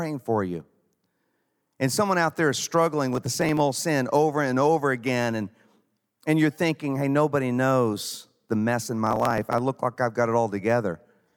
praying for you and someone out there is struggling with the same old sin over and over again, and, and you're thinking, hey, nobody knows the mess in my life. I look like I've got it all together.